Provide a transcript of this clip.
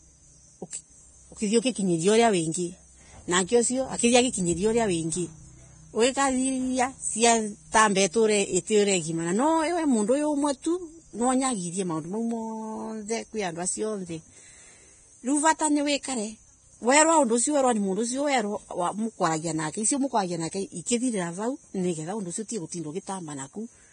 ugikinyiria usio wingii akithie aginyiria uria wingii ugikathikiriria cia tamba itaura igima niwe unyagirie maundu mau kwi andu acio oothe riu vata niwikore wira undu ni mundu ucio mukwaragia nake ikithirara vau ni kenda undu ucio utige gutinda ugitamba na kou